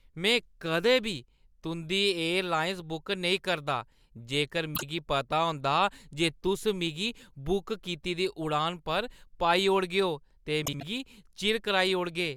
मैं कदें बी तुंʼदी एयरलाइंस बुक नेईं करदा जेकर मिगी पता होंदा जे तुस मिगी मती बुक कीती दी उड़ान पर पाई ओड़गेओ ते मिगी चिर कराई ओड़गे।